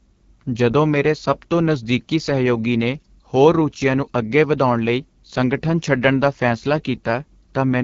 ਜਦੋਂ ਮੇਰੇ ਸਭ ਤੋਂ ਨਜ਼ਦੀਕੀ ਸਹਿਯੋਗੀ ਨੇ ਹੋਰ ਰੁਚੀਆਂ ਨੂੰ ਅੱਗੇ ਵਧਾਉਣ ਲਈ ਸੰਗਠਨ ਛੱਡਣ ਦਾ ਫੈਸਲਾ ਕੀਤਾ ਤਾਂ ਮੈਨੂੰ